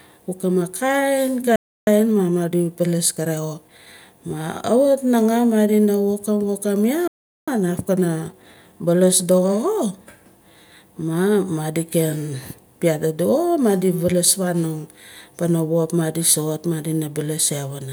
Wokang a kainkain ma madi balas kare xo. Kajwit nanga dina wokim wokim yah kanaf kana balas doxo xo maa madi ken piaat oh madi balaas fanong pana pop madi soxot madina balas pana.